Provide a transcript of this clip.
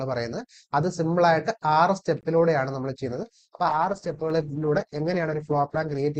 പറയുന്നത് അത് സിമ്പിളായിട്ട് ആറ് സ്റ്റെപ്പിലൂടെയാണ് നമ്മൾ ചെയ്യുന്നത് അപ്പൊ ആറ് സ്റ്റെപ്പുകളിലൂടെ എങ്ങനെയാണ് ഒരു ഫ്ലോർ പ്ലാൻ ക്രിയേറ്റ്